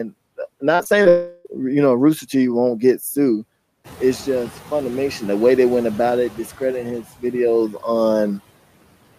uh, not saying you know, Rooster Teeth won't get sued. It's just Funimation, the way they went about it, discrediting his videos on